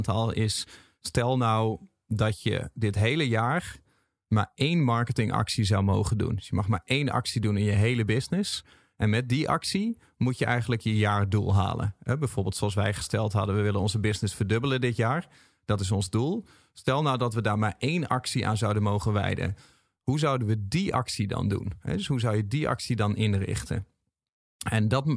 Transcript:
aantal. Is stel nou dat je dit hele jaar maar één marketingactie zou mogen doen. Dus je mag maar één actie doen in je hele business. En met die actie moet je eigenlijk je jaardoel halen. bijvoorbeeld zoals wij gesteld hadden, we willen onze business verdubbelen dit jaar. Dat is ons doel. Stel nou dat we daar maar één actie aan zouden mogen wijden hoe zouden we die actie dan doen? Dus hoe zou je die actie dan inrichten? En dat,